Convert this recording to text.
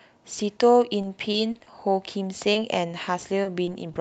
Sitoh Yih Pin Ong Kim Seng and Haslir Bin